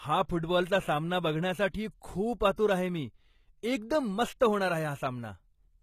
हा फुटबॉलचा सामना बघण्यासाठी खूप आतुर आहे मी! एकदम मस्त होणार आहे हा सामना.